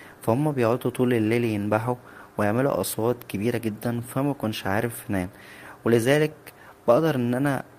فا هما بيقعدو طول الليل ينبحو ويعملوا اصوات كبيره جدا فا مبكونش عارف انام و لذلك بقدر ان انا